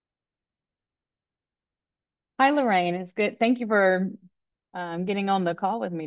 Hi, Lorraine. It's good. Thank you for um, getting on the call with me